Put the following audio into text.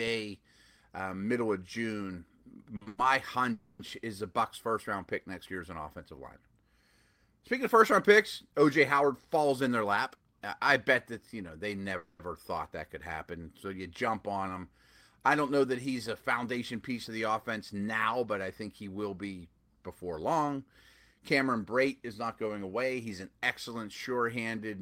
today, um, middle of June, my hunch is the Bucks' first round pick next year is an offensive lineman. Speaking of first round picks, OJ Howard falls in their lap. I bet that you know they never thought that could happen. So you jump on him. I don't know that he's a foundation piece of the offense now, but I think he will be before long. Cameron Brate is not going away. He's an excellent, sure handed